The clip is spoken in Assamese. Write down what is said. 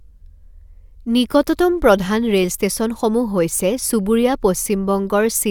নিকটতম প্ৰধান ৰেল ষ্টেচনসমূহ হৈছে চুবুৰীয়া পশ্চিম বংগৰ